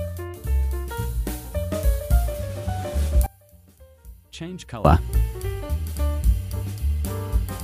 Change color.